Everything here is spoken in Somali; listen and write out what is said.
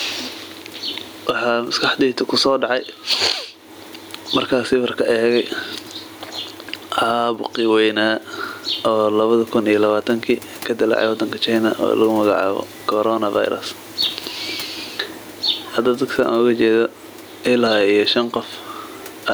Waxa masqaxdeeyda kusodacaya, mara sawirka egaya qabki weeyna oo 2020 kadelacay wadanga china oo lagu magacawaya coronavirus hada dada UGA jeedoh ila iyo Shan Qoof